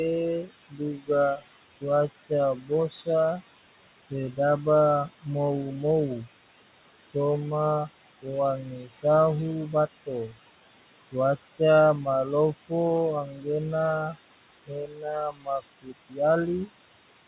duga cuaca bosa, sedaba mou-mou, coma wange sahu bato, cuaca malofo anggena ena maku tiali toma